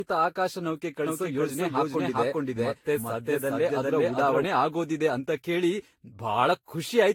ಆಕಾಶನೌಕೆ ಕಳಿಸೋ ಯೋಜ್ನೆ ಹಾಕ್ಕೊಂಡಿದೆ ಮತ್ತೆ ಸದ್ಯದಲ್ಲೇ ಅದ್ರ ಉಡಾವಣೆ ಆಗೋದಿದೆ ಅಂತ ಕೇಳಿ ಭಾಳ ಖುಷಿ